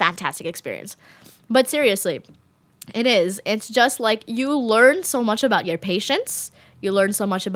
fantastic experience. But seriously, it is. It's just like you learn so much about your patience, you learn so much